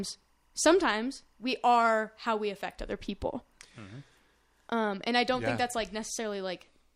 sometimes we are how we affect other people mm-hmm. um, and i don't yeah. think that's like necessarily like